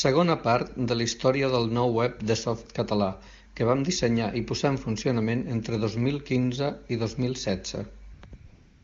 Segona part de la història del nou web de Softcatalà, que vam dissenyar i posar en funcionament entre dos mil quinze i dos mil setze.